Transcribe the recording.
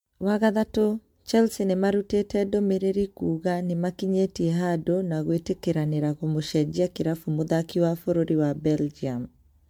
Wagathatũ, Chelsea nĩmarũtĩte ndũmĩrĩri kuuga nĩmakinyite handu na gwĩtĩkĩranĩra kũmũcejia kirafu mũthaki wa bũrũri wa Belgium